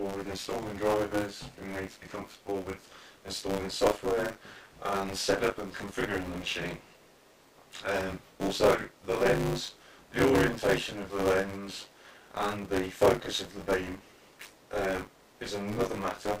with installing drivers, you're going to need to be comfortable with installing software and setting up and configuring the machine. Um, also the lens, the orientation of the lens and the focus of the beam um, is another matter.